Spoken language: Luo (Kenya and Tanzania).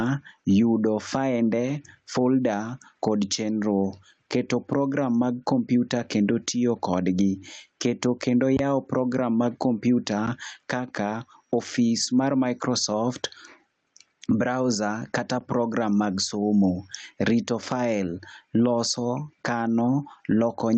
yudo faende, folda kod chenro. Keto program mag kompiuta kendo tiyo kodgi. Yawo program mag kompiuta kaka ofis mar maikrosoft, braosa, kata program mag somo. Rito fael. Loso, kano, loko